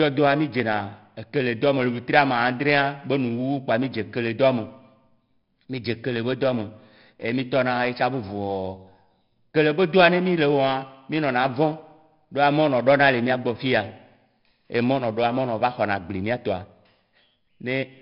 dɔa, mì dzena kele dɔ me le wetri ameadrẽa be nuwuwu kpoa mì dze kele dɔ me, mì dze kele be dɔ me ye mì tɔna ye tsã be vu wɔwɔ. Kele be dɔa, ne mì le wɔa mì nɔna vɔ̃ ɖoa Mono ɖɔna le mìagbɔ fiya, ne mono ɖoa, eva xɔna agble mìatɔa ne